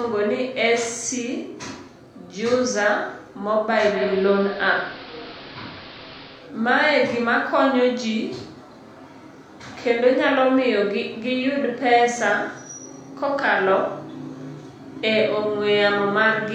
ni SC Juza mobile loan app. Mae gima konyo ji, kendo nyalo miyo giyud pesa kokalo e ong'we yamo margi